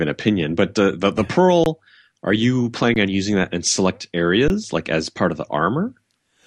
an opinion. But the the, the pearl, are you planning on using that in select areas, like as part of the armor?